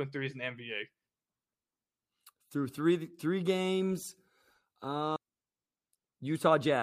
threes in NBA? Through three three games, um, Utah Jazz.